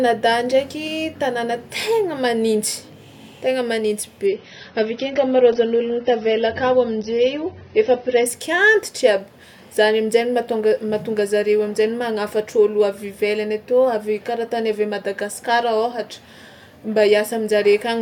Canada ndraiky tanàna tegna manintsy tegna manintsy be, avy ake ankamaroazan'olo tavela akao amin-je io efa presky antitra aby, zany amin-jainy mahatônga mahatonga zareo amin-jainy magnafatra ôlo avy ivelany atô avy karaha tany avy à Madagasikara ôhatra mba hiasa amin-jare akagny,